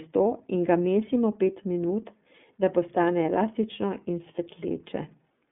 testo in ga mesimo pet minut, da postane elastično in svetleče.